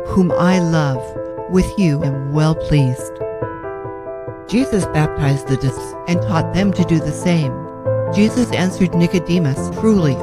whom I love. With you am well pleased. Jesus baptized the disciples and taught them to do the same. Jesus answered Nicodemus, truly,